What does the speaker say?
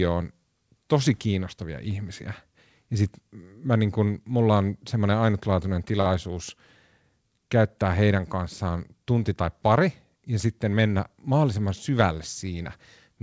tosi kiinnostavia ihmisiä. Ja sit mä niin kun, mulla on semmoinen ainutlaatuinen tilaisuus käyttää heidän kanssaan tunti tai pari – ja sitten mennä mahdollisimman syvälle siinä,